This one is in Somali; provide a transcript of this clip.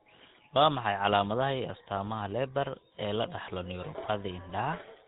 Waa maxay calaamadaha iyo astaamaha Leber ee la dhaxlo neuropathy indhaha?